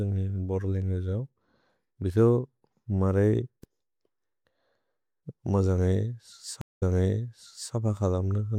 जन्गेने बोर्रेलेन्ग जओ। भिसो मरे म जन्गेने सप खलम्न